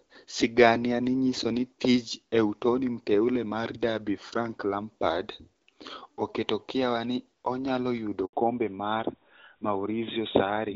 'sigania niyiso nii tij ni ewtoni Mteule mar Derby Franik Lampard oketo kiawa nii oniyalo yudo kombe mag Maurizio Saarri